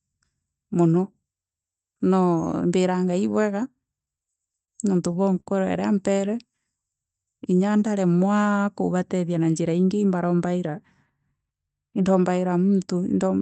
mono no mbiraga ngei ibwega niuntu bwa nkoro iria ampere inya ndaremwa gubatothia na jeira ingi imbarumbaira indombaira muntu indombaga